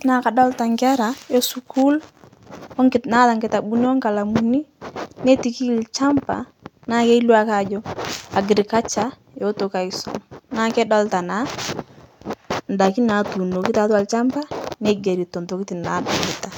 naa kadolita nkera eskul okit naata kitabuni okalamuni netikii lchamba naa keilio ake Ajo agriculture eotoki aisom naa kedolita naa ndaki naatunoki taatwa lchamba neigerito tokitin naadolita